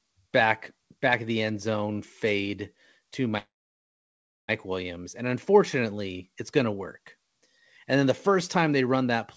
back back of the end zone fade to Mike Williams, and unfortunately, it's going to work. And then the first time they run that